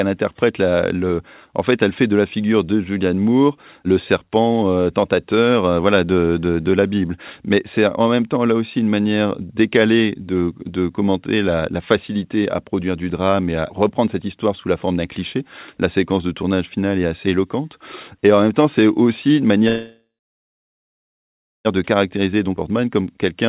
interprète la, le. En fait, elle fait de la figure de Julianne Moore le serpent tentateur, voilà, de, de, la Bible. Mais c'est en même temps là aussi une manière décalée de, commenter la, la facilité à produire du drame et à reprendre cette histoire sous la forme d'un cliché. La séquence de tournage finale est assez éloquente. Et en même temps, c'est aussi une manière de caractériser donc Portman comme quelqu'un,